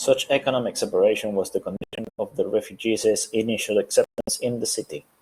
Such economic separation was the condition of the refugees' initial acceptance in the City.